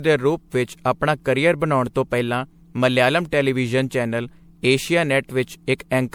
ਦੇ ਰੂਪ ਵਿੱਚ ਆਪਣਾ ਕਰੀਅਰ ਬਣਾਉਣ ਤੋਂ ਪਹਿਲਾਂ ਮਲਿਆਲਮ ਟੈਲੀਵਿਜ਼ਨ ਚੈਨਲ ਏਸ਼ੀਆਨੇਟ ਵਿੱਚ ਇੱਕ ਐਂਕਰ